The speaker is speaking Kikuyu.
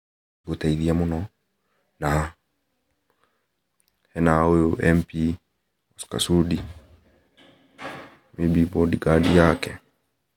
ng'ombe no cigũteithie mũno na ũyũ MP ta Sudi may be boardguard yake